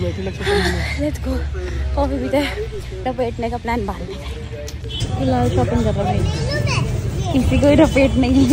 coffee पीते हैं लपेटने का प्लान बाहर फिलहाल शॉपिंग कर रहा किसी को लपेट नहीं है